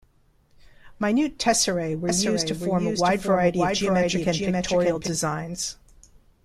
Minute tesserae were used to form a wide variety of geometric and pictorial designs.